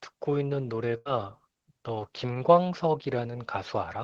듣고 있는 노래가 너 김광석이라는 가수 알아?